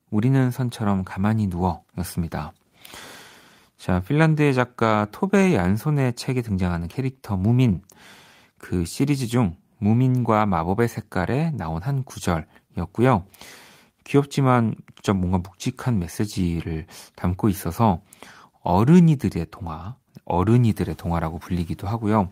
우리는 선처럼 가만히 누워였습니다. 자, 핀란드의 작가 토베이 안손의 책에 등장하는 캐릭터 무민 그 시리즈 중 무민과 마법의 색깔에 나온 한 구절이었고요. 귀엽지만 좀 뭔가 묵직한 메시지를 담고 있어서 어른이들의 동화 어른이들의 동화라고 불리기도 하고요.